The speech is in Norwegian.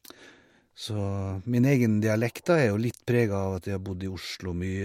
Så min egen dialekt, da, er jo litt prega av at jeg har bodd i Oslo mye.